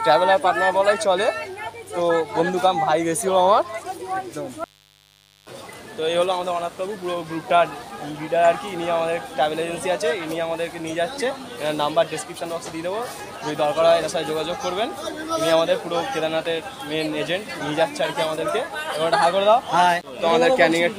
traveller partner বলাই চলে তো বন্ধু কাম ভাই বেশি হলো আমার একদম তো এই হলো আমাদের অনাথবাবু পুরো গ্রুপটার লিডার আর কি ইনি আমাদের ট্রাভেল এজেন্সি আছে ইনি আমাদেরকে নিয়ে যাচ্ছে এনার নাম্বার ডিসক্রিপশান বক্সে দিয়ে দেবো যদি দরকার হয় এর সাথে যোগাযোগ করবেন ইনি আমাদের পুরো কেদারনাথের মেন এজেন্ট নিয়ে যাচ্ছে আর কি আমাদেরকে এবার হা করে দাও তো আমাদের ক্যানিংয়ের